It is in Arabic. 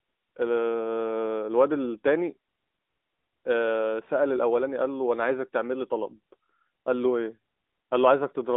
ال- الواد التاني آه، سأل الاولاني قال له انا عايزك تعمل لي طلب قال له ايه قال له عايزك